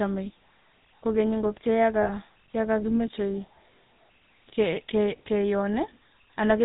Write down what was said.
chame, kokeny ingokche ya ka yakakimechei ke- ke- ke yoon ana